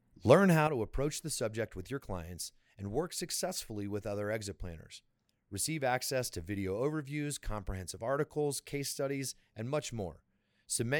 Learn how to approach the subject with your clients and work successfully with other exit planners. Receive access to video overviews, comprehensive articles, case studies, and much more. Cement